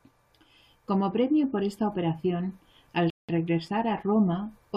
Como premio por esta operación, al regresar a Roma